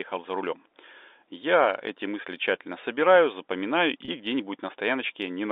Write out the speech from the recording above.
ехал за рулем. Я эти мысли тщательно собираю, запоминаю и где-нибудь на стояночке, не